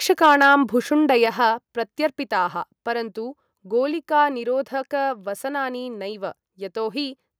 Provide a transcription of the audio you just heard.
आरक्षकाणां भुशुण्डयः प्रत्यर्पिताः, परन्तु गोलिकानिरोधकवसनानि नैव, यतोहि